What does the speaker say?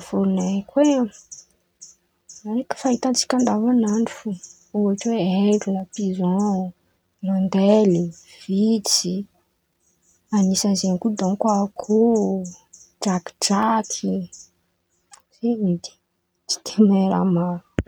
vôron̈o aiko ai! Voron̈o fahitantsika andavanandra fo ôhatra hoe: aigla, pizôn, hirôndely, vintsy, anisan̈y zen̈y ko dônko akôho, drakidraky, zen̈y edy, tsy de mahay raha maro!